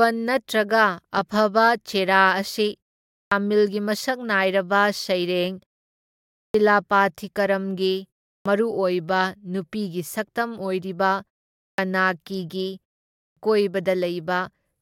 ꯅꯠꯇ꯭ꯔꯒ ꯑꯐꯕ ꯆꯦꯔꯥ ꯑꯁꯤ ꯇꯥꯃꯤꯜꯒꯤ ꯃꯁꯛ ꯅꯥꯢꯔꯕ ꯁꯩꯔꯦꯡ ꯆꯤꯂꯄꯊꯤꯀꯔꯝꯒꯤ ꯃꯔꯨꯑꯣꯏꯕ ꯅꯨꯄꯤꯒꯤ ꯁꯛꯇꯝ ꯑꯣꯏꯔꯤꯕ ꯀꯟꯅꯀꯤꯒꯤ ꯑꯀꯣꯏꯕꯗ ꯂꯩꯕ